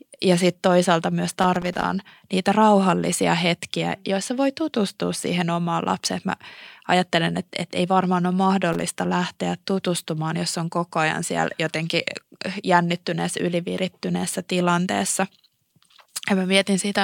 ja sitten toisaalta myös tarvitaan niitä rauhallisia hetkiä, joissa voi tutustua siihen omaan lapseen. Mä ajattelen, että, että ei varmaan ole mahdollista lähteä tutustumaan, jos on koko ajan siellä jotenkin jännittyneessä, ylivirittyneessä tilanteessa. Ja mä mietin sitä,